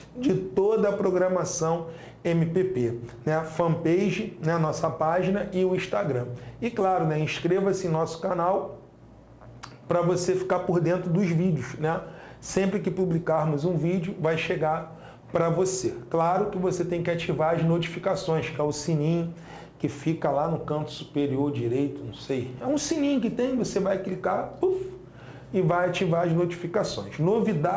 de toda a programação MPP, né? A fanpage, né? nossa página e o Instagram. E claro, né? Inscreva-se em nosso canal para você ficar por dentro dos vídeos, né? Sempre que publicarmos um vídeo, vai chegar para você. Claro que você tem que ativar as notificações, que é o sininho que fica lá no canto superior direito, não sei. É um sininho que tem, você vai clicar, puff, e vai ativar as notificações. Novidades